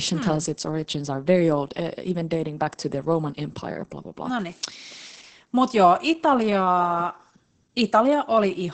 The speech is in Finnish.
hmm. tells its origins are very old, e, even dating back to the Roman Empire, bla bla bla. No niin. Mut joo, Italia, Italia oli